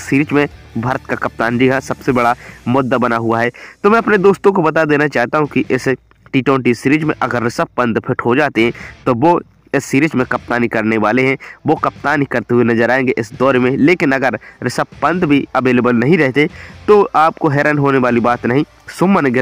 series में भारत का कप्तान जी हाँ सबसे बड़ा मुद्दा बना हुआ है तो मैं अपने दोस्तों को बता देना चाहता हूँ कि इस टी ट्वेंटी सीरीज में अगर ऋषभ पंत फिट हो जाते हैं तो वो इस सीरीज में कप्तानी करने वाले हैं वो कप्तानी करते हुए नजर आएंगे इस दौर में लेकिन अगर ऋषभ पंत भी अवेलेबल नहीं रहते तो आपको हैरान होने वाली बात नहीं सुमन